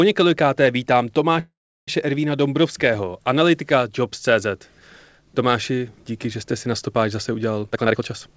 několikáté vítám Tomáše Ervína Dombrovského, analytika Jobs.cz. Tomáši, díky, že jste si na stopáž zase udělal takhle na rychlo čas.